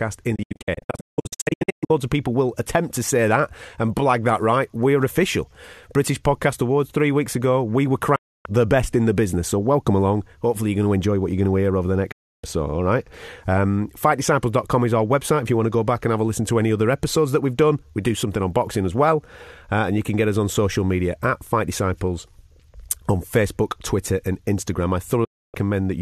in the UK. That's not us saying it. Loads of people will attempt to say that and blag that right. We're official. British Podcast Awards three weeks ago, we were crowned the best in the business. So welcome along. Hopefully, you're going to enjoy what you're going to hear over the next or so, all right? Um, FightDisciples.com is our website if you want to go back and have a listen to any other episodes that we've done. We do something on boxing as well. Uh, and you can get us on social media at Fight Disciples on Facebook, Twitter, and Instagram. I thoroughly recommend that